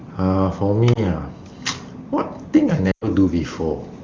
uh for me ah what thing I do before